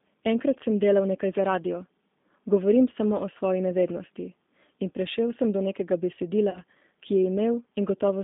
Enkrat sem delal nekaj za radio, govorim samo o svoji nevednosti, in prišel sem do nekega besedila, ki je imel in gotovo